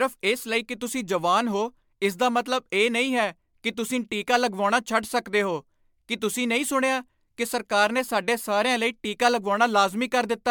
ਸਿਰਫ਼ ਇਸ ਲਈ ਕਿ ਤੁਸੀਂ ਜਵਾਨ ਹੋ, ਇਸਦਾ ਮਤਲਬ ਇਹ ਨਹੀਂ ਹੈ ਕਿ ਤੁਸੀਂ ਟੀਕਾ ਲਗਵਾਉਣਾ ਛੱਡ ਸਕਦੇ ਹੋ। ਕੀ ਤੁਸੀਂ ਨਹੀਂ ਸੁਣਿਆ ਕਿ ਸਰਕਾਰ ਨੇ ਸਾਡੇ ਸਾਰਿਆਂ ਲਈ ਟੀਕਾ ਲਗਵਾਉਣਾ ਲਾਜ਼ਮੀ ਕਰ ਦਿੱਤਾ